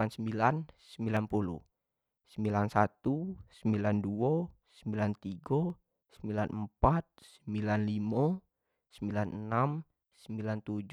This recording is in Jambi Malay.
puluh sembilan, sembilan puluh, sembilan satu, sembilan duo, sembilan tigo, sembilan empat, sembilan limo, sembilan enak, sembilan tujuh,